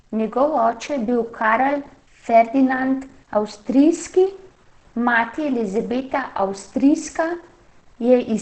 Njegov oče je bil Karl Ferdinand Avstrijski, mati Elizabeta Avstrijska je